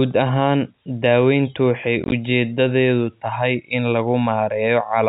ahaan, daaweyntu waxay ujeedadeedu tahay in lagu maareeyo